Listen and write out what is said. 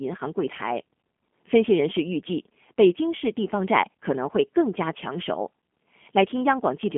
银行柜台。分析人士预计，北京市地方债可能会更加抢手。来听央广记者